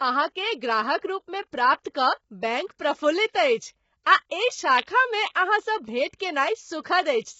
अहाँकेँ ग्राहक रूपमे प्राप्त कऽ बैंक प्रफुल्लित अछि आ एहि शाखामे अहाँसँ भेट कयनाय सुखद अछि,